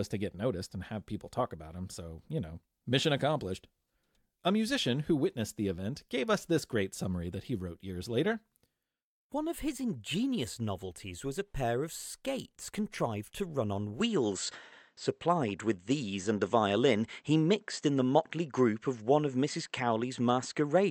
was to get noticed and have people talk about him, so, you know, mission accomplished. A musician who witnessed the event gave us this great summary that he wrote years later. One of his ingenious novelties was a pair of skates contrived to run on wheels. Supplied with these and a violin, he mixed in the motley group of one of Mrs. Cowley's masquerades